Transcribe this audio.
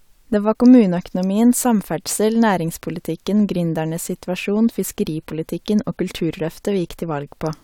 Det var kommuneøkonomien, samferdsel, næringspolitikken, gründernes situasjon, fiskeripolitikken og kulturløftet vi gikk til valg på.